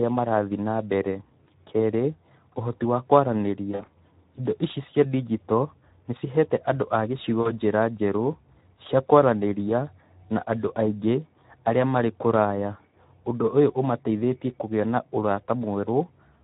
marathiĩ na mbere. Keerĩ, ũhoti wa kwaranĩrĩa. Indo ici cia ndijito nĩ cihete andũ a gĩcigo njĩra njerũ cia kwaranĩria na andũ aingĩ arĩa marĩ kũraya. Ũndũ ũyũ ũmateithĩtie kũgĩa na ũrata mwerũ